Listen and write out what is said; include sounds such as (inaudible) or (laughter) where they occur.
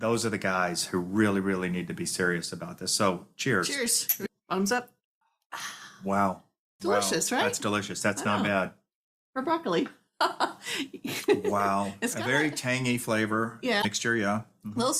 Those are the guys who really, really need to be serious about this. So cheers. Cheers. Here Bottoms up. Wow. Delicious, wow. right? That's delicious. That's not bad. For broccoli. (laughs) wow. (laughs) It's a very tangy flavor. Yeah. Mixture, yeah. A mm-hmm. little